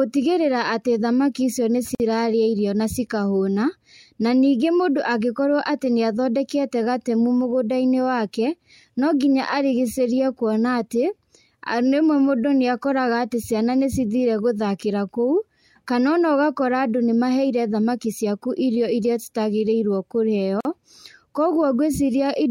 gũtigĩrĩra atĩ thamaki io nĩcirarĩa irio nacikahũna. Na nĩngĩ mũndũ angĩkorwo atĩ nĩathondekete gatemu mũgũnda-inĩ wake, no nginya arigicĩrie, kuona atĩ rĩmwe mũndũ nĩakoraga atĩ ciana nĩcithire gũthakĩra kũu, kana onagakora andũ nĩmaheire thamaki ciaku irio iria citagĩrĩirwo kũheo. Koguo ngwĩciria indo